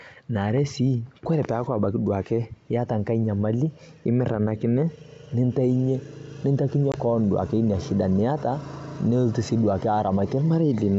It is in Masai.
Naare sii kore taa pee abakii duake eitaa nkaai nyamili imiir enia nkinee nitainye nitaiyee koon duake nia shindaa nieta nulootu sii duake aramatie lmariei liloo.